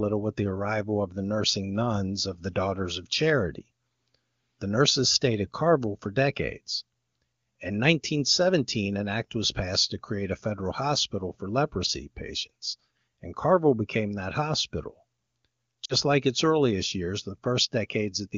little with the arrival of the nursing nuns of the Daughters of Charity. The nurses stayed at Carville for decades. In 1917, an act was passed to create a federal hospital for leprosy patients, and Carville became that hospital. Just like its earliest years, the first decades at the